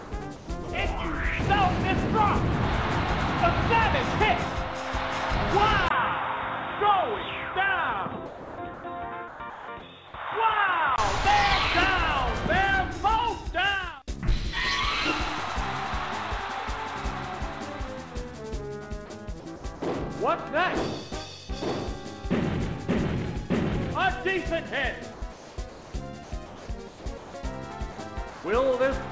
If is self-destruct. a savage hit. Wow! Going down. Wow! They're down. They're both down. What next? decent hit! Will this